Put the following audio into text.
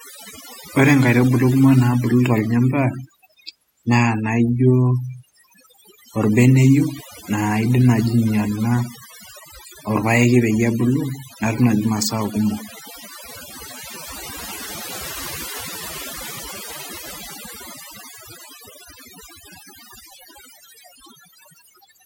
ore ikatubulu kumok naa bulu tolchamba naa inaijo orbeneyio naidim naaji aing'iala orpaeki peeyie ebulu.